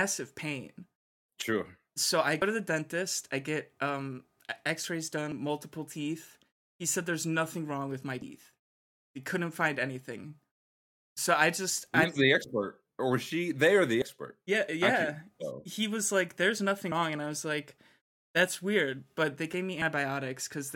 massive pain. Sure. So I go to the dentist. I get um x-rays done, multiple teeth. He said there's nothing wrong with my teeth. He couldn't find anything. So I just I'm the expert or was she they are the expert. Yeah, yeah. So. He was like there's nothing wrong and I was like that's weird, but they gave me antibiotics cuz